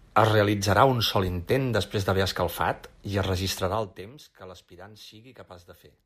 Es realitzarà un sol intent després d'haver escalfat i es registrarà el temps que l'aspirant sigui capaç de fer.